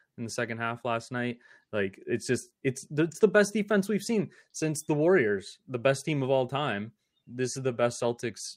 in the second half last night. Like it's just it's it's the best defense we've seen since the Warriors, the best team of all time. This is the best Celtics.